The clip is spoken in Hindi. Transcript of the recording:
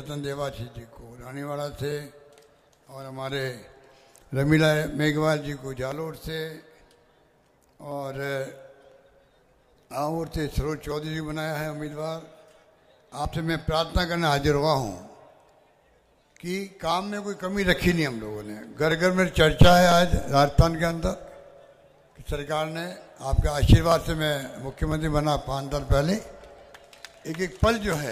रतन देवासी जी को रानीवाड़ा से और हमारे रमीला मेघवाल जी को जालोर से और आऊर से सरोज चौधरी जी बनाया है उम्मीदवार आपसे मैं प्रार्थना करने हाजिर हुआ हूँ कि काम में कोई कमी रखी नहीं हम लोगों ने घर घर में चर्चा है आज राजस्थान के अंदर सरकार ने आपके आशीर्वाद से मैं मुख्यमंत्री बना पाँच साल पहले एक एक पल जो है